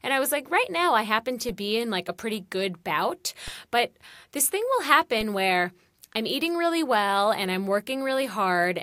And I was like, right now I happen to be in like a pretty good bout. But this thing will happen where. I'm eating really well and I'm working really hard